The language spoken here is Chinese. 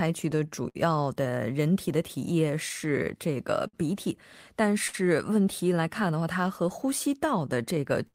取的主要的人体的体液是这个鼻涕，但是问题来看的话，它和呼吸道的这个